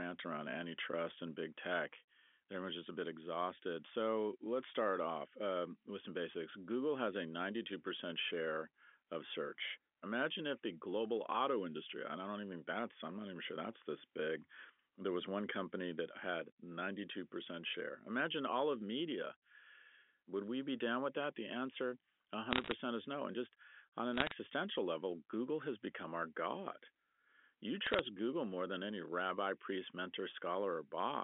rant around antitrust and big tech. Everyone's just a bit exhausted. So let's start off um, with some basics. Google has a 92% share of search. Imagine if the global auto industry, and I don't even think that's, I'm not even sure that's this big. There was one company that had 92% share. Imagine all of media. Would we be down with that? The answer 100% is no. And just on an existential level, Google has become our God. You trust Google more than any rabbi, priest, mentor, scholar, or boss.